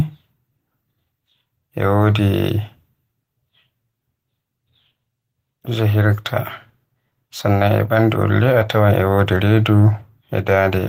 wodi ngajirta. Sannan sai bandu Ulle a tawan e wodi redu, e dande,